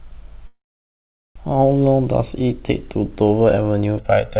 How Long Does IT Take to Dover Avenue By Taxi